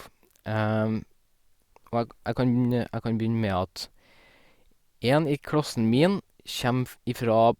Og eg jeg kan jeg kan begynne med at en i klassen min kjem f ifra